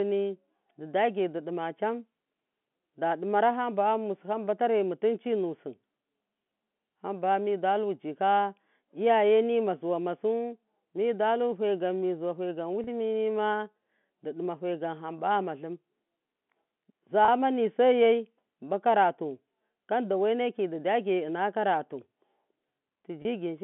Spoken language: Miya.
du dage du duma cham damara hamba yamusi hamba tare mutun chi niwasi hamba midu luka jika iyayenima zuwama su midalu mizuwa wulimi nima du duma fegan hamba yam alum zamani segai bakaratu kan da weneki didage inna karatu tuji ginshiki